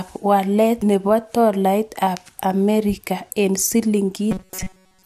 walet ne po tolaitap Amerika eng' silingit